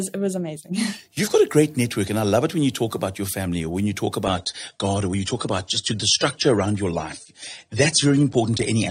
it was amazing you've got a great network and i love it when you talk about your family or when you talk about god or when you talk about just to the structure around your life that's very important to any